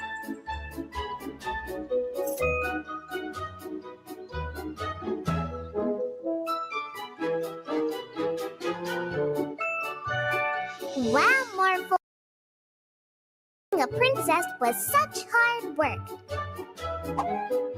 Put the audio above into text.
Wow, Morphle! being a princess was such work.